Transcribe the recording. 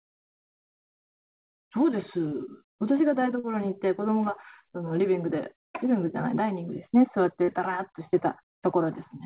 そうです私が台所に行って子供がそのリビングでリビングじゃないダイニングですね座ってダラーっとしてたところですね、